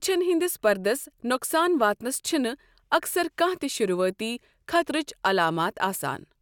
أچھن ہِنٛدِس پردس نۄقصان واتنس چھِنہٕ اکثر کانٛہہ تہِ شُروعٲتی خطرٕچ علامات آسان ۔